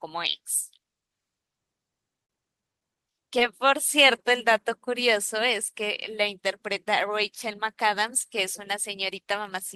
como ex. Que por cierto, el dato curioso es que la interpreta Rachel McAdams, que es una señorita mamacita